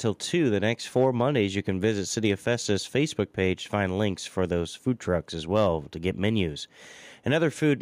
2 the next four Mondays. You can visit City of Festus' Facebook page to find links for those food trucks as well to get menus. Another other food